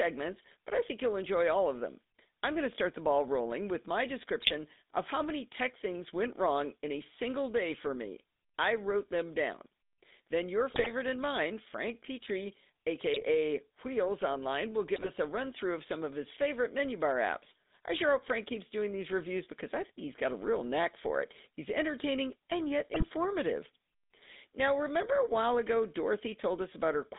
segments, but I think you'll enjoy all of them. I'm going to start the ball rolling with my description of how many tech things went wrong in a single day for me. I wrote them down. Then your favorite and mine, Frank Petrie, aka Wheels Online, will give us a run through of some of his favorite menu bar apps. I sure hope Frank keeps doing these reviews because I think he's got a real knack for it. He's entertaining and yet informative. Now, remember a while ago, Dorothy told us about her